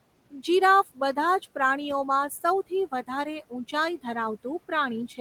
giraffe બધાં જ પ્રાણીઓમાં સૌથી વધારે ઊંચાઈ ધરાવતું પ્રાણી